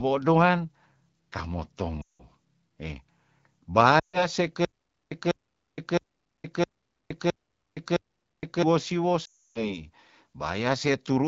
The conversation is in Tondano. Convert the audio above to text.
doan kamo tomo eh bahaya se wosi wo baya se turu